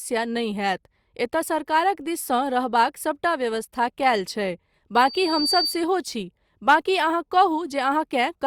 नहि होयत, एतय सरकारक दिससँ रहबाक सबटा व्यवस्था कयल छै, बाकि हमसब सेहो छी, बाकी अहाँ कहू जे अहाँकेँ